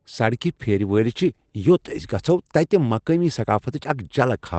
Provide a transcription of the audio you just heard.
سڈكہِ پھیرِ وٲلۍ چِھ یوٚت ٲسۍ گَژھو تتہِ مقٲمی ثقافتٕچ اکھ جھلک